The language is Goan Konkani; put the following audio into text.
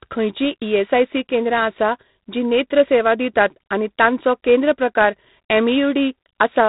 खंयचींय ईएसआयसी केंद्रां आसा जीं नेत्र सेवा दितात आनी तांचो केंद्र प्रकार एमइयूडी आसा?